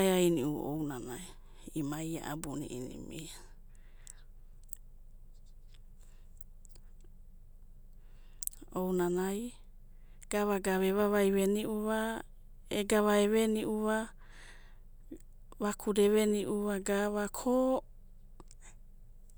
era'gaeainiuva ounanai, imai ia abunai, imiava. Ounanai, gavagava evavai veniuva, egava eveniuva vakada eveniu'va ko,